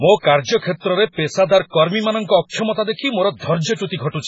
ମୋ କାର୍ଯ୍ୟକ୍ଷେତ୍ରରେ ପେସାଦର କର୍ମୀମାନଙ୍କ ଅକ୍ଷମତା ଦେଖି ମୋର ଧୈର୍ଯ୍ୟଚ୍ୟୁତି ଘଟୁଛି।